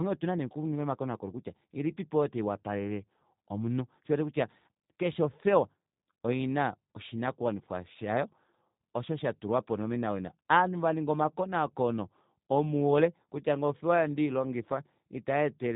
nonghee otuna nee okuninga omakonaakono kutya ilipipo oyo taiwapalele omunhu shoo osho uwete kutya keshe ofewa oina oshinakuwanifwa shayo osho shatulwapo onomenawina ovanhu vaninga omakonaakono omoule kutya ofewa ei ngee ondeilongifa itayeetele